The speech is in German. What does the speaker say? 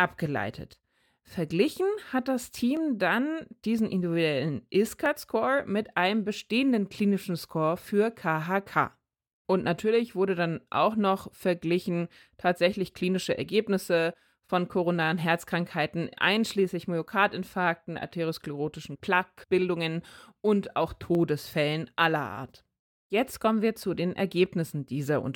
abgeleitet. Verglichen hat das Team dann diesen individuellen ISCAT-Score mit einem bestehenden klinischen Score für KHK. Und natürlich wurde dann auch noch verglichen tatsächlich klinische Ergebnisse, von koronaren Herzkrankheiten, einschließlich Myokardinfarkten, arteriosklerotischen Plaquebildungen und auch Todesfällen aller Art. Jetzt kommen wir zu den Ergebnissen dieser